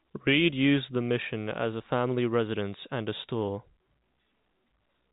Reed used the Mission as a family residence and a store.